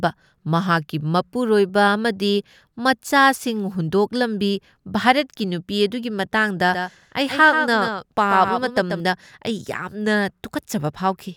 ꯃꯍꯥꯛꯀꯤ ꯃꯄꯨꯔꯣꯏꯕ ꯑꯃꯗꯤ ꯃꯆꯥꯁꯤꯡ ꯍꯨꯟꯗꯣꯛꯂꯝꯕꯤ ꯚꯥꯔꯠꯀꯤ ꯅꯨꯄꯤ ꯑꯗꯨꯒꯤ ꯃꯇꯥꯡꯗ ꯑꯩꯍꯥꯛꯅ ꯄꯥꯕ ꯃꯇꯝꯗ ꯑꯩ ꯌꯥꯝꯅ ꯇꯨꯀꯠꯆꯕ ꯐꯥꯎꯈꯤ ꯫